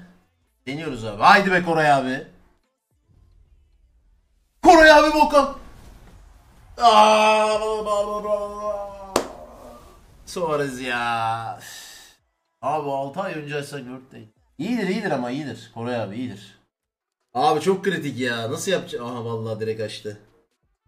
Deniyoruz abi. Haydi be Koray abi. Koray abi Volkan. Aa, Suarez ya. Abi 6 ay önce açsak 4 değil. İyidir iyidir ama iyidir. Koray abi iyidir. Abi çok kritik ya. Nasıl yapacağım? Aha vallahi direkt açtı.